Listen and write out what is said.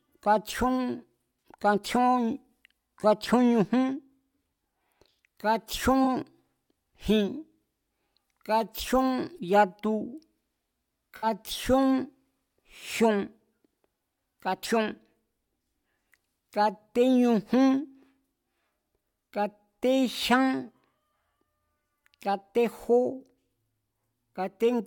katjíón, katjíón, katjíón ñujún, katjíón jin, katjíón yatu, katjíón jyon, katjíón, katé ñujún kate jyán katé jó, katé